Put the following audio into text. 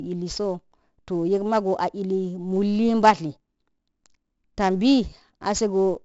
illli sawu to yek mamgo a ili mulimbatli tambi ase go